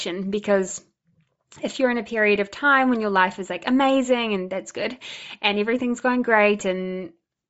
because if you're in a period of time when your life is like amazing and that's good and everything's going great and